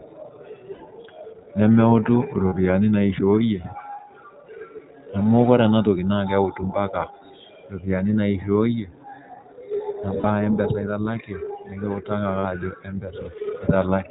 nemeutu ropiyani naishooyie eneba mpesa nitalakie